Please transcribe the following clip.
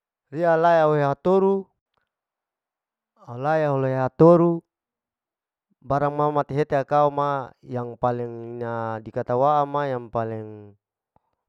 riya lai awewe hatoru aula lea haturu, barang ma mate hete akau ma yang paling ina di katawa'ma yang paling,